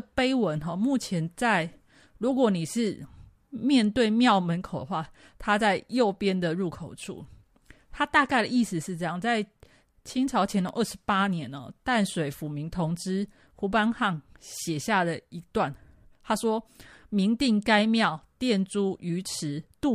碑文哈，目前在如果你是面对庙门口的话，它在右边的入口处。它大概的意思是这样，在清朝乾隆二十八年呢，淡水府民同知胡邦汉写下了一段，他说：“明定该庙殿租、鱼池渡